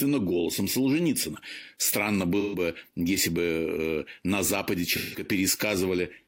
голосом Солженицына. Странно было бы, если бы э, на Западе человека пересказывали,